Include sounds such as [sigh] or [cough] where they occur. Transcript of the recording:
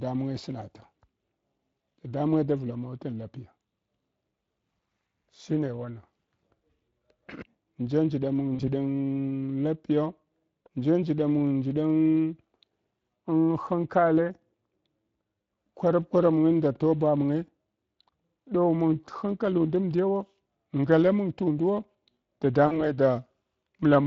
damange snata dadamange da vlamavatan lapiya shine wanan [noise] ngagɗamang njɗa lapiya ngagɗamang njɗa an hankale karap kwaramange nda taba mange ɗowmang t’ hankalund amdigawo ngalamang tundwo dadamange da mvamwla